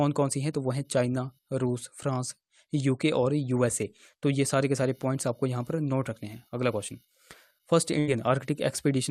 कौन कौन कौन सी हैं तो वो हैं चाइना रूस फ्रांस यूके और यूएसए तो ये सारे के सारे पॉइंट्स आपको यहाँ पर नोट रखने हैं अगला question first Indian Arctic expedition